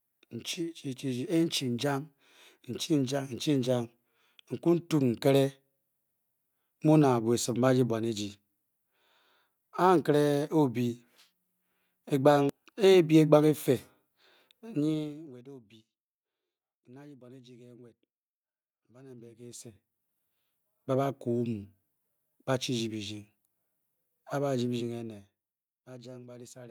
n-chi duchi chi a n-chi n-ja ng. n-chi n-jang n-chi n-tun n nkere my n da bive esim n-da-yip bwon eji a nkere oo-byi a-kyi-byi egbang efec nyi nwet oo-byi n-dayip bwan eji ke nwet m-ba ne mbe ke kyise bn-bakaa oma, ba-chiryi byirying A ba-chiryi byirying ba-jang ba-ce san